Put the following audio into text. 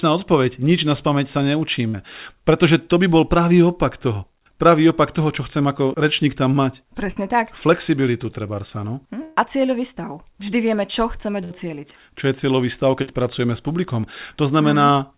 odpoveď, nič na spameť sa neučíme. Pretože to by bol pravý opak toho pravý opak toho, čo chcem ako rečník tam mať. Presne tak. Flexibilitu treba sa, no. Hm? A cieľový stav. Vždy vieme, čo chceme docieliť. Čo je cieľový stav, keď pracujeme s publikom. To znamená, mm